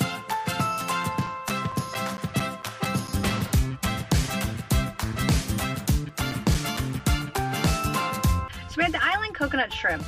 We had the island coconut shrimp,